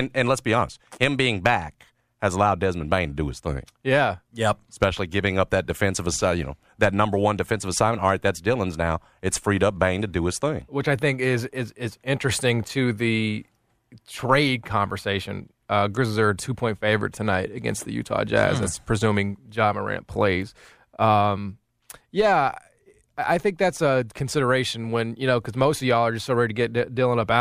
And, and let's be honest, him being back – has allowed Desmond Bane to do his thing. Yeah. Yep. Especially giving up that defensive assignment, you know, that number one defensive assignment. All right, that's Dillon's now. It's freed up Bane to do his thing. Which I think is is is interesting to the trade conversation. Uh, Grizzlies are a two point favorite tonight against the Utah Jazz. Mm. That's presuming Ja Morant plays. Um, yeah, I think that's a consideration when you know because most of y'all are just so ready to get D- Dillon up out